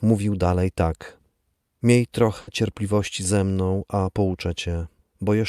mówił dalej tak. Miej trochę cierpliwości ze mną, a pouczę cię, bo